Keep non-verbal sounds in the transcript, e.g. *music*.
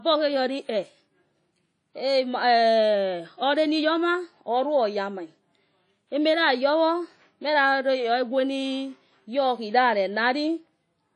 okuayoli *hesitation* ole. iyoma oruo ogame emalayowo. meyarue, egwe niyo lbronali